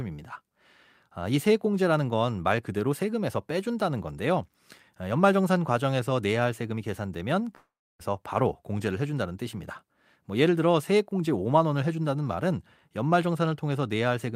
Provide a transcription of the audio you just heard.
상품입니다. 아, 이 세액공제라는 건 말 그대로 세금에서 빼준다는 건데요. 아, 연말정산 과정에서 내야 할 세금이 계산되면 세금에서 바로 공제를 해준다는 뜻입니다. 뭐 예를 들어 세액공제 5만 원을 해준다는 말은 연말정산을 통해서 내야 할 세금이